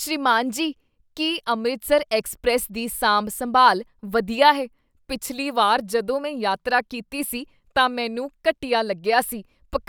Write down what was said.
ਸ੍ਰੀਮਾਨ ਜੀ, ਕੀ ਅੰਮ੍ਰਿਤਸਰ ਐਕਸਪ੍ਰੈੱਸ ਦੀ ਸਾਂਭ ਸੰਭਾਲ ਵਧੀਆ ਹੈ? ਪਿਛਲੀ ਵਾਰ ਜਦੋਂ ਮੈਂ ਯਾਤਰਾ ਕੀਤੀ ਸੀ ਤਾਂ ਮੈਨੂੰ ਘਟੀਆ ਲੱਗਿਆ ਸੀ